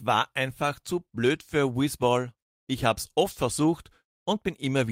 war einfach zu blöd für Whizball. Ich hab's oft versucht und bin immer